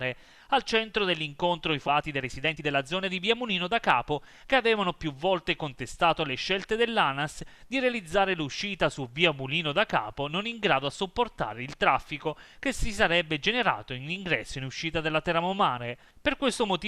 Al centro dell'incontro i sollevati dai residenti della zona di Via Munino da Capo che avevano più volte contestato le scelte dell'Anas di realizzare l'uscita su Via Mulino da Capo non in grado a sopportare il traffico che si sarebbe generato in ingresso e in uscita della Teramo Mare. Per questo motivo